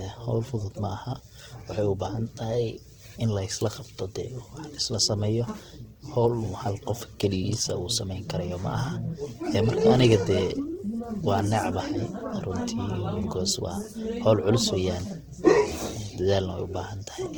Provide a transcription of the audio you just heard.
howl fuduud maaha waxaay ubahantahay in lislaqabto de wax lasla sameeyo howl hal qoof kaligiis oo sameeyni karayo maha ee marka aniga de wa necbahaay runti because howl culuus waye dadhalna way ubahantahay.